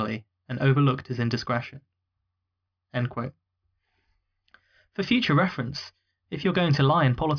and overlooked his indiscretion. For future reference, if you're going to lie in